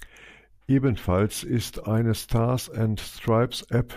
Ebenfalls ist eine "Stars and Stripes" App